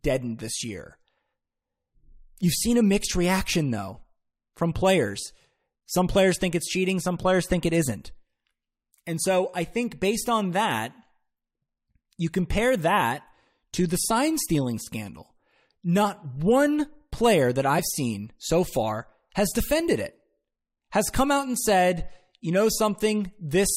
deadened this year. You've seen a mixed reaction, though, from players. Some players think it's cheating, some players think it isn't. And so I think based on that, you compare that to the sign stealing scandal. Not one player that I've seen so far has defended it, has come out and said, you know something, this,